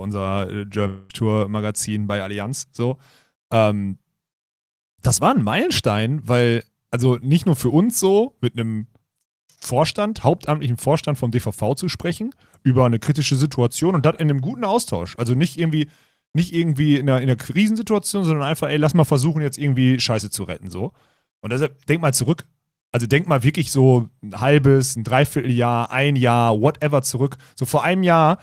unser äh, German Tour Magazin bei Allianz so. Ähm, das war ein Meilenstein, weil, also nicht nur für uns so, mit einem Vorstand, hauptamtlichen Vorstand vom DVV zu sprechen, über eine kritische Situation und das in einem guten Austausch. Also nicht irgendwie, nicht irgendwie in einer, in einer Krisensituation, sondern einfach, ey, lass mal versuchen, jetzt irgendwie Scheiße zu retten so. Und deshalb, denk mal zurück, also denk mal wirklich so ein halbes, ein Dreivierteljahr, ein Jahr, whatever zurück. So vor einem Jahr